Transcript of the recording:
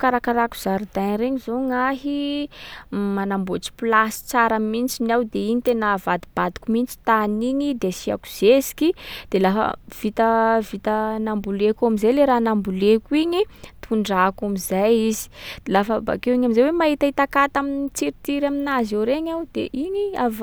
fikarakarako jardin regny zao, gnahy m- manamboatsy place tsara mintsiny aho de iny tena avadibadiko mintsy tany igny de asiàko zeziky. De laha vita- vita namboleko am’zay le raha namboleko igny, tondrahako am’zay izy. Lafa bakeo iny am’zay hoe mahitahita kata m- mitsiritsiry aminazy eo regny aho, de iny avaiko